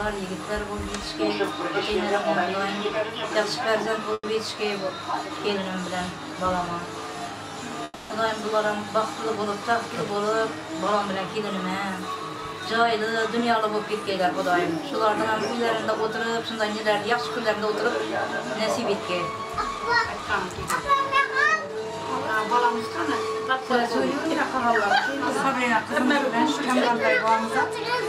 yigitler bu yetişkey bu, kelinim bilen, yaxşı farzand bu yetişkey bu, kelinim bilen, balama. Xudayım bunlarım baxtlı bulup, taxtlı bulup, balam bilen kelinime, caylı, dünyalı bulup getkeyler Xudayım. Şulardan hem uylarında oturup, şunda neler, yaxşı günlerinde oturup, nesip etkey. Aytkan, balamız tanıdı. Söylüyorum ya kahalar. Tabii ya kızım ben şu kenarda yuvanıza.